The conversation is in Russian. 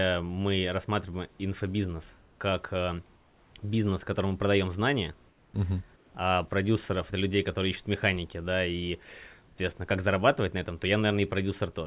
мы рассматриваем инфобизнес как э, бизнес, которому мы продаем знания, угу. а продюсеров это людей, которые ищут механики, да, и, соответственно, как зарабатывать на этом, то я, наверное, и продюсер тоже.